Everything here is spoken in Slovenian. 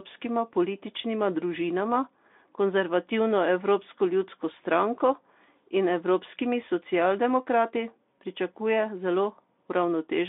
evropskima političnima družinama, konservativno Evropsko ljudsko stranko in evropskimi socialdemokrati, pričakuje zelo uravnotežen